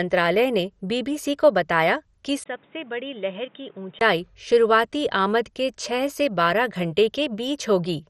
मंत्रालय ने बीबीसी को बताया कि सबसे बड़ी लहर की ऊंचाई शुरुआती आमद के छह से बारह घंटे के बीच होगी।